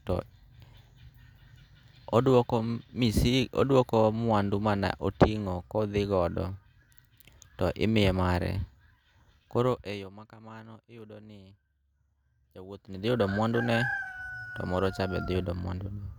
to odwoko misigo odwoko mwandu mane otongo' kothi godo to imiye mare koro e yo makamano iyudo ni jauothni thiyudo mwandune to morocha be thiyudo mwandune.